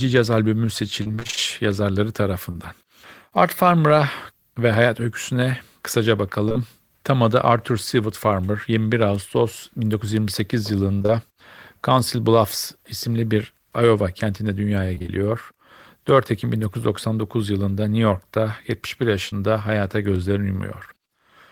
caz albümü seçilmiş yazarları tarafından. Art Farmer'a ve hayat öyküsüne kısaca bakalım. Tam adı Arthur Seward Farmer 21 Ağustos 1928 yılında Council Bluffs isimli bir Iowa kentinde dünyaya geliyor. 4 Ekim 1999 yılında New York'ta 71 yaşında hayata gözlerini yumuyor.